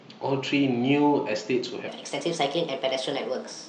all three new estates will have extensive cycling and pedestrian networks